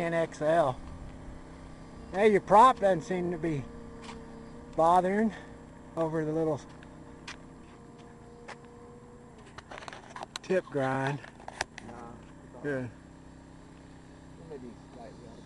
10XL. Now your prop doesn't seem to be bothering over the little tip grind. Good.